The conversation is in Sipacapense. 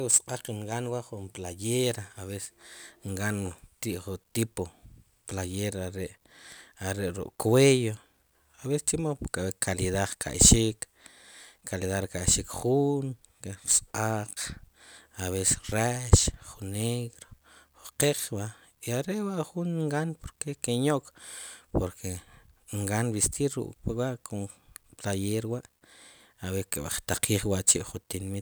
wusa'q nkán wa jun playera a veces nk'an jun tipo playera are', are' ruk' cuello a veces chemo calidad qkay'xik, calidad rka'yxin jun rs'aq a veces rex, jun negro, q'eq va, i are' wa' jun nk'an porque ken yo'k porque nk'an vestir ruk' wua' kum playera wa', a ver wa' keb'qtaqij pju tinmit